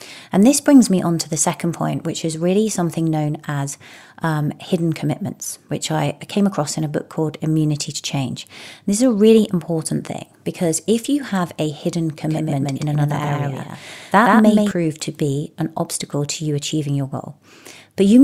And this brings me on to the second point, which is really something known as um, hidden commitments, which I came across in a book called Immunity to Change. This is a really important thing because if you have a hidden commitment in another area, that may prove to be an obstacle to you achieving your goal. But you